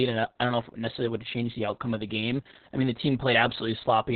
and I, I, don't know if necessarily would have changed the outcome of the game. I mean, the team played absolutely sloppy